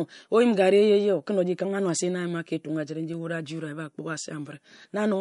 oyim garri ehye-ye, o kǝn oji ka nighe, a-nor, asik a-yim-ma ka Etung e-jirie n-ji aji-wut eba kponghe ase a-mighe, na nong